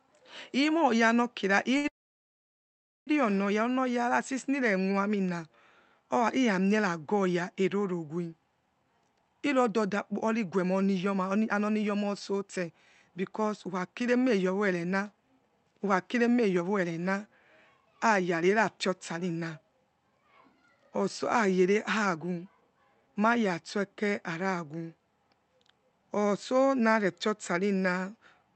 mo janovaira monoya onoyars since ni begiarenint iramie ragoya erorowe mo dodakpriguennon, yoma anoniyo mah otso stose because ukhakirema eyoworeng wekha kire meyoworeng aya nerafiosari na obou ayere anwo maya stoke arawy otso nevefiosari nai